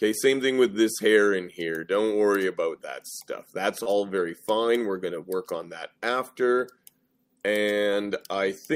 Okay, same thing with this hair in here. Don't worry about that stuff. That's all very fine. We're going to work on that after. And I think